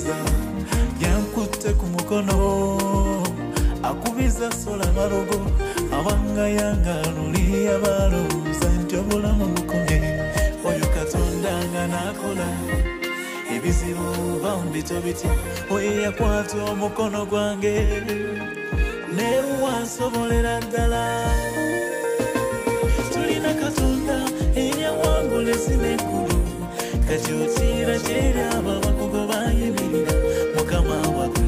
yankutte ku mukono akubiza sola balogo abangayanga luliya balowooza nti obulamu bukome oyo katonda nga nakola ebizibu bambito biti weyakwata omukono gwange newansobolera ddala tulina katonda eyawangulezi nekulu kakyotira kyeryaba bakugo bayimirira mukama